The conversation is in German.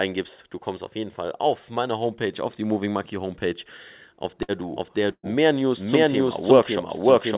eingibst, du kommst auf jeden Fall auf meine Homepage, auf die Moving Monkey Homepage, auf der du mehr News zum Thema Workshops, zum Thema